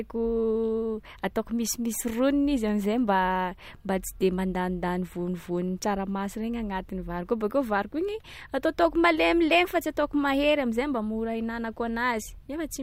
ataoko misimisy roniny izy am’zay mba- mba tsy de mandanindany voanivoanin’ny tsaramaso regny agnatin’ny variko ao. Bakeo variko igny atataoko malemilemy fa tsy ataoko mahery am’zay mba mora ihinanako anazy. Nefa tsy